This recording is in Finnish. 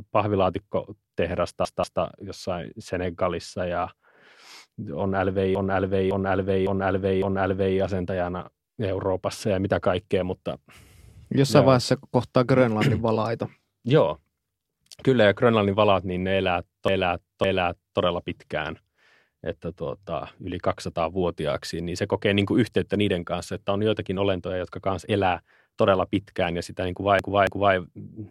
pahvilaatikkotehdasta jossain Senegalissa ja on LVI-asentajana Euroopassa ja mitä kaikkea, mutta... Jossain ja, vaiheessa kohtaa Grönlannin valaita. Joo, Kyllä, ja Grönlannin valaat niin ne elää todella pitkään, että tuota, yli 200-vuotiaaksi, niin se kokee niin kuin yhteyttä niiden kanssa, että on joitakin olentoja, jotka kanssa elää todella pitkään ja sitä niin kuin vai,